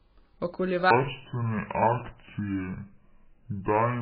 Okoljevarstvene akcije Dajmo,